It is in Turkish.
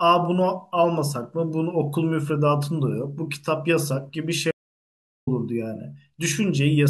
aa bunu almasak mı? Bunu okul müfredatında da yok. Bu kitap yasak gibi şeyler olurdu yani. Düşünceyi